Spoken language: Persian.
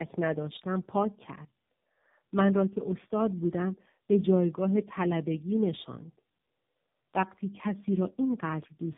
شک نداشتم پاک کرد. من را که استاد بودم به جایگاه طلبگی نشاند. وقتی کسی را اینقدر دوست